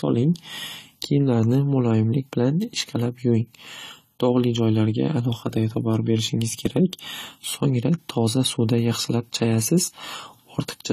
soling. Kiyimlarni muloyimlik bilan ishqalab yuving. Dog'li joylarga alohida e'tibor berishingiz kerak. So'ngra toza suvda yaxshilab chayasiz ortiqcha